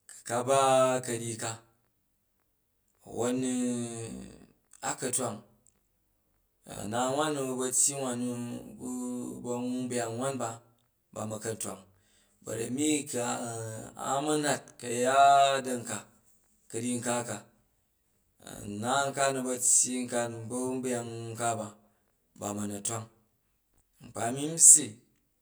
ku ka ba ka̱ngyyi ka a̱voom a ka̱ twang, ana̱ wam nu ba̱ a̱tyyi wam nu bu̱ ba̱vum beyang ba ba ma ka̱twang, ba̱rami ku a man rat ka̱ya dam ka ka̱ryyi nka ka, a̱na nka nu bu̱ a̱tyyi nkla nu ba̱ ba̱vambrang nka ba, ba ma na twang, nkpa mi n byyi